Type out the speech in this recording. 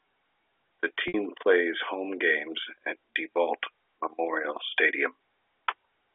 The team plays home games at DeVault Memorial Stadium.